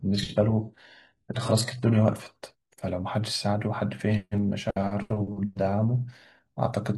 له إن خلاص كده الدنيا وقفت فلو محدش ساعده وحد فهم مشاعره ودعمه أعتقد